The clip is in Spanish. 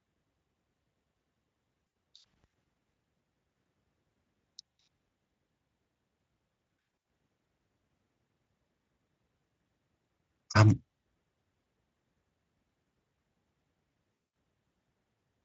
Ah,